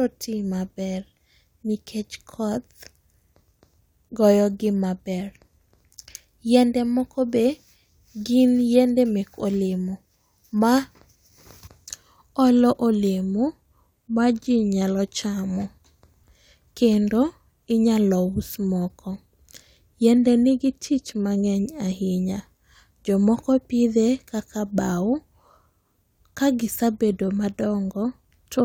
ti ma ber nikech koth goyo gi ma ber. Yiende moko be gin yiende mek olemo ma olo olemo ma ji nyalo chamo kendo inyalo us moko. Yiende ni gi tich mangeny ainya, jok moko pidhe kaka bawo ,ka gisebedo madongo to